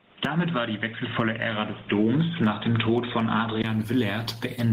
Damit war die wechselvolle Ära des Doms nach dem Tod von Adrian Willaert beendet.